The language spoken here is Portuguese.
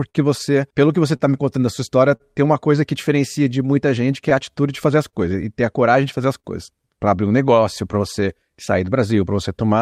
porque você, pelo que você está me contando da sua história, tem uma coisa que diferencia de muita gente, que é a atitude de fazer as coisas e ter a coragem de fazer as coisas. Para abrir um negócio, para você sair do Brasil, para você tomar